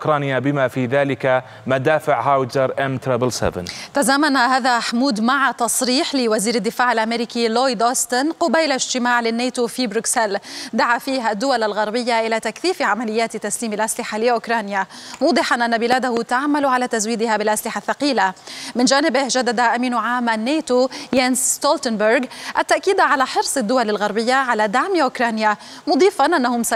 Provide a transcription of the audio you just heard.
أوكرانيا بما في ذلك مدافع هاوزر ام 777 تزامن هذا حمود مع تصريح لوزير الدفاع الأمريكي لويد أوستن قبيل اجتماع للناتو في بروكسل دعا فيها الدول الغربية إلى تكثيف عمليات تسليم الأسلحة لأوكرانيا موضحا أن بلاده تعمل على تزويدها بالأسلحة الثقيلة من جانبه جدد أمين عام الناتو ينس ستولتنبرغ التأكيد على حرص الدول الغربية على دعم أوكرانيا مضيفا أنهم